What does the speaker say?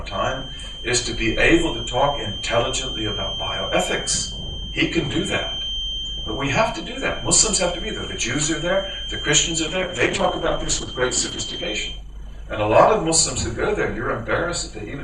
time, is to be able to talk intelligently about bioethics. He can do that. But we have to do that. Muslims have to be there. The Jews are there. The Christians are there. They talk about this with great sophistication. And a lot of Muslims who go there, you're embarrassed that they even